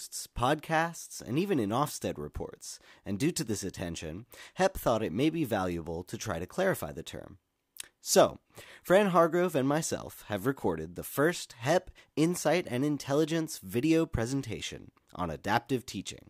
posts, podcasts, and even in Ofsted reports, and due to this attention, HEP thought it may be valuable to try to clarify the term. So, Fran Hargrove and myself have recorded the first HEP Insight and Intelligence video presentation on adaptive teaching.